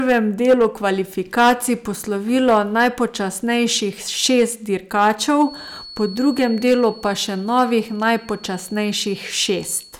prvem delu kvalifikacij poslovilo najpočasnejših šest dirkačev, po drugem delu pa še novih najpočasnejših šest.